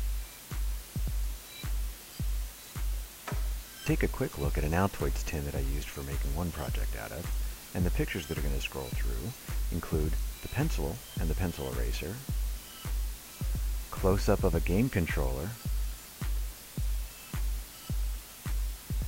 take a quick look at an Altoids tin that I used for making one project out of, and the pictures that are going to scroll through include the pencil and the pencil eraser, close-up of a game controller,